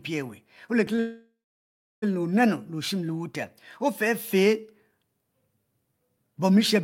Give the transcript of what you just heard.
pie weh oyor le onenu le oshim le wutem ofefe bow eshie abe